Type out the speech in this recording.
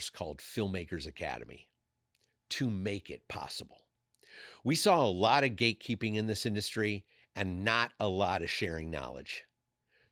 called Filmmakers Academy to make it possible. We saw a lot of gatekeeping in this industry and not a lot of sharing knowledge.